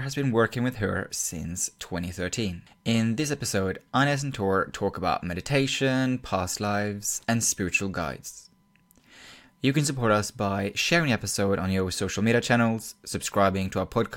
has been working with her since 2013. In this episode, Ines and Tor talk about meditation, past lives, and spiritual guides. You can support us by sharing the episode on your social media channels, subscribing to our